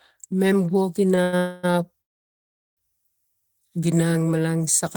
mem wok inap gianang malang